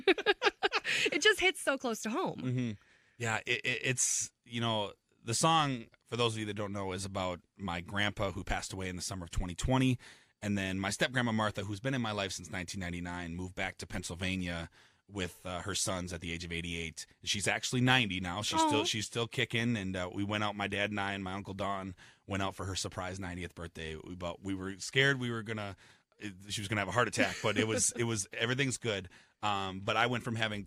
it just hits so close to home. Mm-hmm. Yeah, it, it, it's you know the song, for those of you that don't know, is about my grandpa who passed away in the summer of 2020. And then my step grandma Martha, who's been in my life since 1999, moved back to Pennsylvania with uh, her sons at the age of 88. She's actually 90 now. She's Aww. still she's still kicking. And uh, we went out. My dad and I and my uncle Don went out for her surprise 90th birthday. We, but we were scared we were gonna eh, she was gonna have a heart attack. But it was it was everything's good. Um, but I went from having